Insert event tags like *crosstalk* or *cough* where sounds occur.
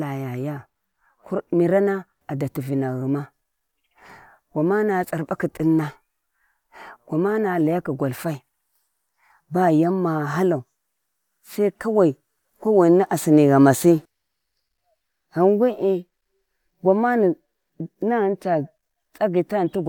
layayiya kurdi mirana a datti vinahi ghuma gwamana tsabakhi t`inna gwamana`a layakhi gwaltai bay au ma hallau sai kawai ko wini a sinnighamasi ghau wee gwani *hesitation* tsagyi taghun ti